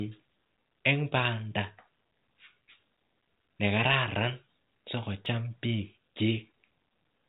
eng' banda nekararan sikocham biik chik